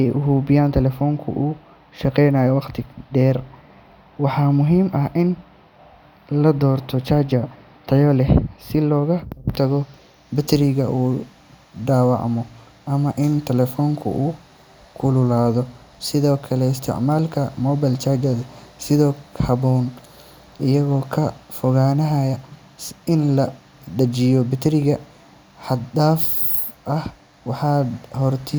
ay u hubiyaan in taleefankoodu uu shaqeynayo wakhti dheer. Waxaa muhiim ah in la doorto charger tayo leh si looga hortago in batteriga uu dhaawacmo ama in taleefanku uu kululaado. Sidoo kale, isticmaalka mobile charger si habboon iyo ka fogaanshaha in la dajiyo batteriga xad-dhaaf ah waxay